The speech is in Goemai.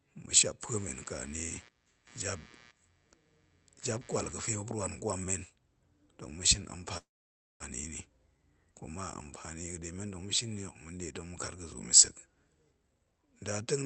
ma̱saap pue men ka nie jap, jap kwal ga̱pe muop rwan nkwam men, tong ma̱shin ampani nni, kuma ampani ga̱ɗe men tong ma̱shin yi nni hek manɗe tong ma̱kat ga̱zoom yi sek ndatengnaan